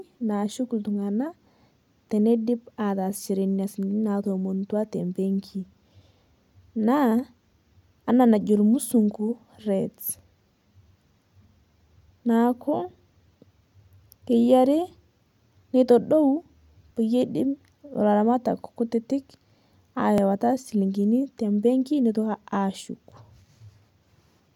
naishuuk ltung'ana tenediip ataasishore nenia siling'ini naatomotua te mbenkii. Naa anaa najoo musunguu rates. Naaku keiyaari neitodou peiyie idiim olaramatak nkutitik aiwaata siling'ini te mbenkii neitokii ashuuku.